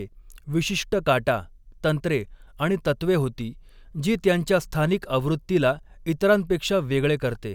विशिष्ट काटा, तंत्रे आणि तत्त्वे होती जी त्यांच्या स्थानिक आवृत्तीला इतरांपेक्षा वेगळे करते.